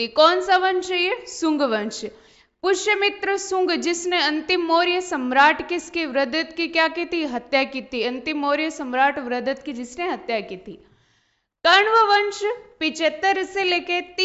कौन सा वंश है ये सुंग वंश पुष्यमित्र सुंग जिसने अंतिम मौर्य सम्राट किसकी वृदत की क्या की थी हत्या की थी अंतिम मौर्य सम्राट वृदत की जिसने हत्या की थी कर्ण वंश पिचहत्तर से लेके